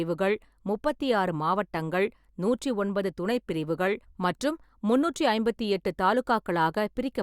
பிரிவுகள் முப்பத்தி ஆறு மாவட்டங்கள், நூற்றி ஒன்பது துணை பிரிவுகள் மற்றும் முந்நூற்றி ஐம்பத்தெட்டு தாலுகாக்களாகப்